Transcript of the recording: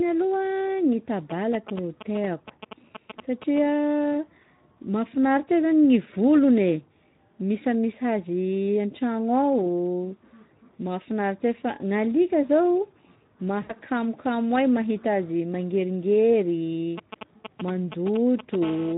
aloha gny tabalaky rô tiako satria mahafinaritsy ahy zany gny volony e, misamisa azy an-tragno ao mahafinaritsy ahy fa gn'alika zao mahakamokamo ahy mahita azy mangeringery, mandoto.